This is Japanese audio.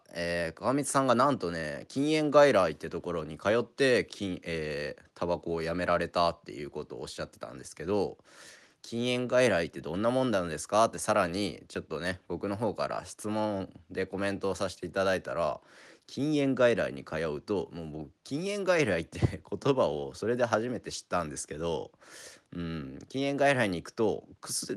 えみつ津さんがなんとね禁煙外来ってところに通って禁、えー、タバコをやめられたっていうことをおっしゃってたんですけど禁煙外来ってどんなもんなんですかってさらにちょっとね僕の方から質問でコメントをさせていただいたら禁煙外来に通うともう僕禁煙外来って言葉をそれで初めて知ったんですけどうん禁煙外来に行くと薬